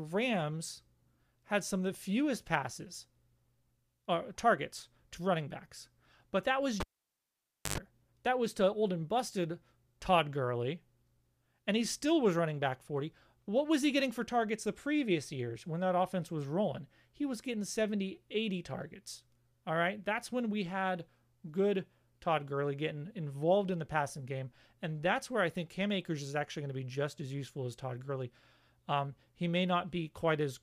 Rams had some of the fewest passes, or uh, targets to running backs. But that was year. That was to old and busted Todd Gurley, and he still was running back 40. What was he getting for targets the previous years when that offense was rolling? He was getting 70, 80 targets. All right. That's when we had good Todd Gurley getting involved in the passing game. And that's where I think Cam Akers is actually going to be just as useful as Todd Gurley. Um, he may not be quite as